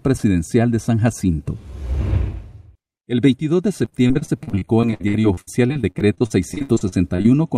presidencial de San Jacinto. El 22 de septiembre se publicó en el diario oficial el decreto 661 con